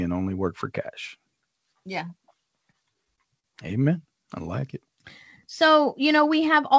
only work for cash. Yeah. Amen. I like it. So, you know, we have